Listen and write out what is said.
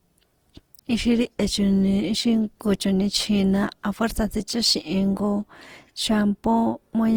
echon ixi jnko chonichjin afuérza̱ tsicháxi̱hin jnko shampo muy